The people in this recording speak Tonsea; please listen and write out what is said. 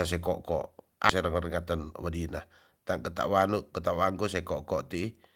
sasi koko sase rarigaten wadina ta ketawan ko se koko tii